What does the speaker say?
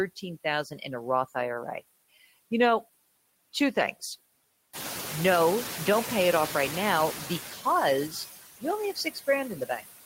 13000 in a Roth IRA. You know, two things no, don't pay it off right now because you only have six grand in the bank.